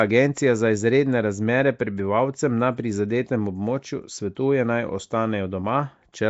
agencija za izredne razmere prebivalcem na prizadetem območju svetuje, naj ostanejo doma, če